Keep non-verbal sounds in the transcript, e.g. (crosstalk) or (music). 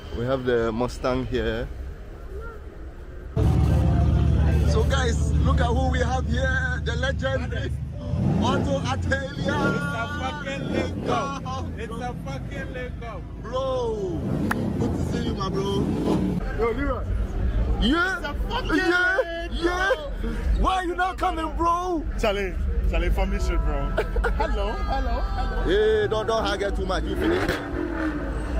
we have the Mustang here. So guys, look at who we have here. The legend Otto Atelier. Mr. Fucking Link. It's a fucking leg up. Bro. Good to see you, my bro. Yo, Leroy. Yeah. It's a fucking yeah. yeah. Why are you not coming, bro? Challenge. Challenge for mission, bro. (laughs) hello, hello, hello. Hey, don't, don't hug her too much. You finish